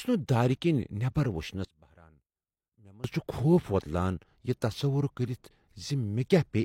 نہٕ دارِ كِنۍ نیبر وُچھنس بہران، مےٚ منز چُھ خوف وۄتلان یہِ تصوُر كٔرِتھ زِ مےٚ كیاہ پییہ